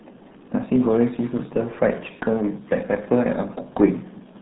Nasi Goreng Seafood Stir Fried Chicken with Black Pepper and Ang Ku Kueh